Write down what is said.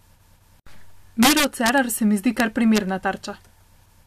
Miro Cerar se mi zdi kar primerna tarča.